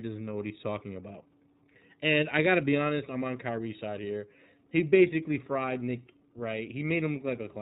doesn't know what he's talking about. And I gotta be honest, I'm on Kyrie's side here. He basically fried Nick Wright. He made him look like a